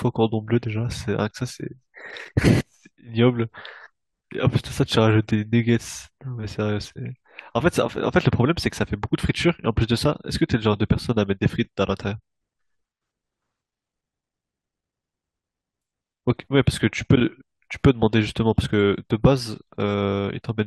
cordon bleu déjà. C'est rien que ça, c'est ignoble. Et en plus de ça, tu as rajouté nuggets. Non, mais sérieux, c'est. En fait, ça- en fait, en fait, le problème, c'est que ça fait beaucoup de friture. Et en plus de ça, est-ce que t'es le genre de personne à mettre des frites à l'intérieur? Ok, ouais, parce que tu peux, tu peux demander justement, parce que de base, euh, il t'emmène